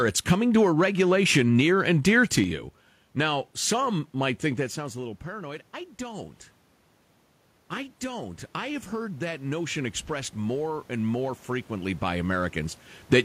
it's coming to a regulation near and dear to you. Now, some might think that sounds a little paranoid. I don't. I don't. I have heard that notion expressed more and more frequently by Americans that